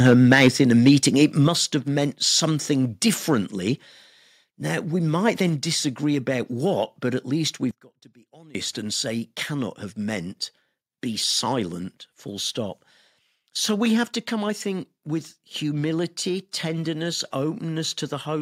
her mouth in a meeting. It must have meant something differently. Now, we might then disagree about what, but at least we've got to be honest and say cannot have meant be silent, full stop. So we have to come, I think, with humility, tenderness, openness to the Holy